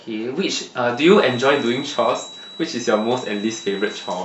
okay which uh do you enjoy doing chores which is your most and least favourite chore